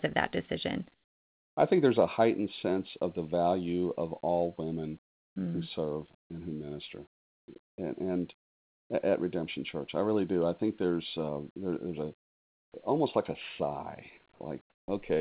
of that decision? I think there's a heightened sense of the value of all women mm. who hmm. serve and who minister. And, and at Redemption Church, I really do. I think there's uh, there, there's a almost like a sigh, like okay,